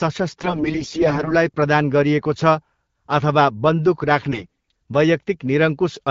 सशस्त्र मिलिसियाहरूलाई प्रदान गरिएको छ अथवा बन्दुक राख्ने वैयक्तिक निरङ्कुश